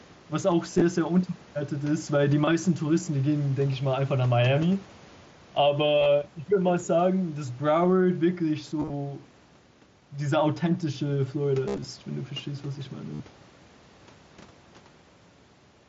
was auch sehr, sehr unterbewertet ist, weil die meisten Touristen, die gehen, denke ich mal, einfach nach Miami. Aber ich würde mal sagen, dass Broward wirklich so dieser authentische Florida ist, wenn du verstehst, was ich meine.